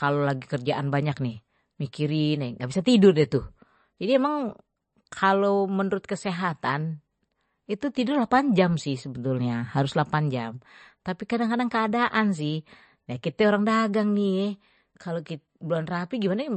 kalau lagi kerjaan banyak nih mikirin nih enggak bisa tidur deh tuh jadi emang kalau menurut kesehatan itu tidurlah panjang sih sebetulnya harus delapan jam tapi kadang-kadang keadaan sih kayak gitu orang dagang nih kalau belon rapi gimana ya enggak